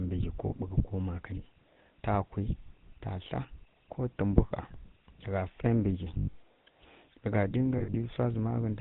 mbǝ ghyi ko ɓughǝ ko makǝnǝ. Ɓa kwi, ɓa thla ko tǝmbwi ƙha nǝ gha dinga dǝyi swa zǝma ghǝn